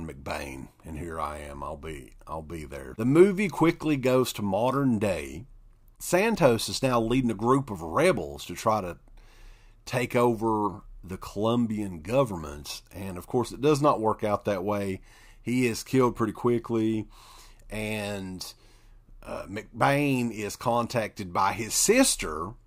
McBain, and here I am. I'll be, I'll be there. The movie quickly goes to modern day. Santos is now leading a group of rebels to try to take over the Colombian government. And of course, it does not work out that way. He is killed pretty quickly, and uh, McBain is contacted by his sister,